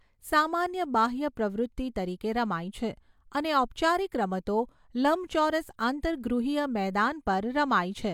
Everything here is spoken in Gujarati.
સામાન્ય બાહ્ય પ્રવૃત્તિ તરીકે રમાય છે, અને ઔપચારિક રમતો લંબચોરસ આંતરગૃહીય મેદાન પર રમાય છે.